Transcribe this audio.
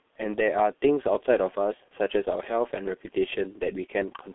and there are things outside of us such as our health and reputation that we can't